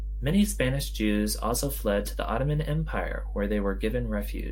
Many Spanish Jews also fled to the Ottoman Empire, where they were given refuge.